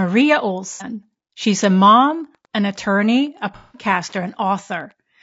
Maria Olson. She's a mom, an attorney, a podcaster, and author.